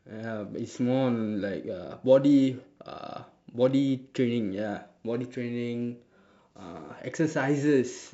uh it's more on like uh body uh body training ya body training uh exercises